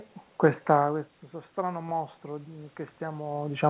questa- questo so- strano mostro mm, che stiamo, diciamo,